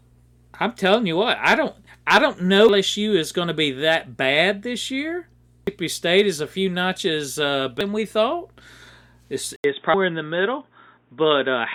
I'm telling you what, I don't I don't know LSU is going to be that bad this year, Mississippi State is a few notches uh, better than we thought. It's, it's probably somewhere in the middle. But uh,